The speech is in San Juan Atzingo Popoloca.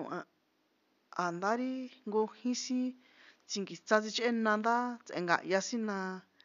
a̱ndá ri nkojín sin tsjinki̱tsa sichꞌena ndá tsꞌe̱nka̱nhya sin na